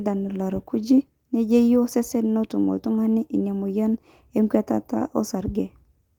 ilairakuj nejeyu osesen netum oltung'ani ina mweyian enkwetata osarge